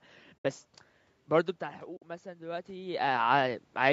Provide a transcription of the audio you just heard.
بس برضو بتاع الحقوق مثلا دلوقتي آه، ع- هاجي